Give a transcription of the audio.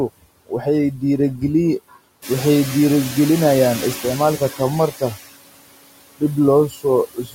waxay dhiirigelinayaan isticmaalka tamarta dib loo